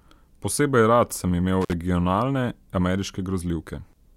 Posebej rad sem imel regionalne ameriške grozljivke.